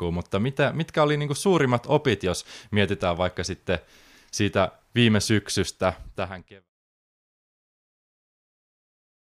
mutta mitä, mitkä oli niin suurimmat opit, jos mietitään vaikka sitten siitä viime syksystä tähän kevääseen siinä talven aikana, mitä, mitä te